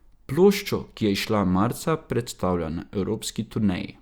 Ploščo, ki je izšla marca, predstavlja na evropski turneji.